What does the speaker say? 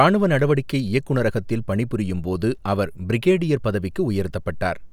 ராணுவ நடவடிக்கை இயக்குநரகத்தில் பணிபுரியும் போது அவர் பிரிகேடியர் பதவிக்கு உயர்த்தப்பட்டார்.